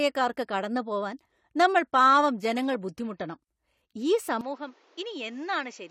രാഷ്ട്രീയക്കാർക്ക് കടന്നുപോവാൻ നമ്മൾ പാവം ജനങ്ങൾ ബുദ്ധിമുട്ടണം; ഈ സമൂഹം ഇനി എന്നാണ്